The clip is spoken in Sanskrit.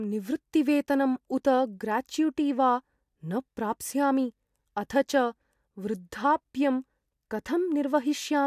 निवृत्तिवेतनम् उत ग्राचुटि वा न प्राप्स्यामि, अथ च वृद्धाप्यं कथं निर्वहिष्यामि